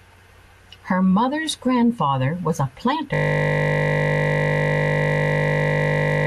Her mother's grandfather was a planter